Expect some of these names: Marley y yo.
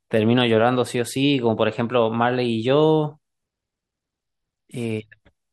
Termino llorando sí o sí, como por ejemplo Marley y yo, eh,